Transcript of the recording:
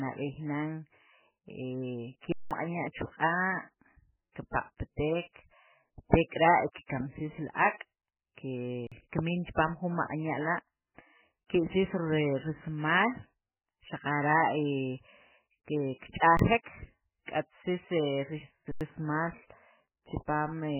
nab'eey nan he kiya' maq'an ya' chu q'a', kiaq'patek tek'ara' kikamsis li ak' kimin chipaam jun maq'an ya' la', kelsis re rismaal xaqara' he ke kich'ajek kik'atsis rismal chipaam